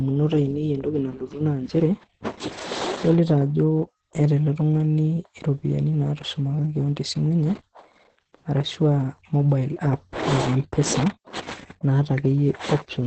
ndamunot ainei entoki nalotu naa nchere, idolita ajo eeta ele tung'ani ropiani naatushumaka kewon te simu enye arashu a mobile apps e mpesa naata akeyie options